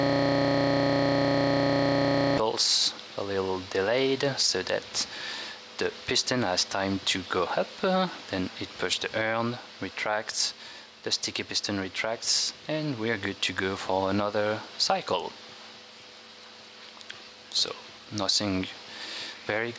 and pulse a little delayed so that the piston has time to go up uh, then it pushes the urn, retracts the sticky piston retracts and we are good to go for another cycle so nothing very